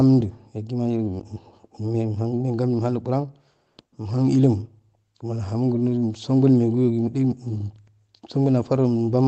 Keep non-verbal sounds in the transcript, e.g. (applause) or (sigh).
gamju yakima (unintelligible) gamju ham inquran umah an ilim kmani auamo wrno un so gulmekiyo nudin umso gun nefara anganosun bam